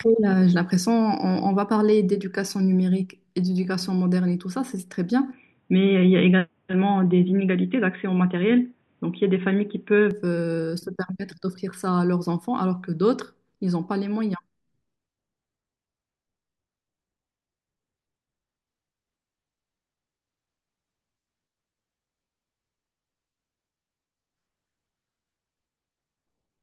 là, j'ai l'impression, on, on va parler d'éducation numérique et d'éducation moderne et tout ça, c'est très bien, mais il y a également des inégalités d'accès au matériel. Donc, il y a des familles qui peuvent euh, se permettre d'offrir ça à leurs enfants, alors que d'autres, ils n'ont pas les moyens.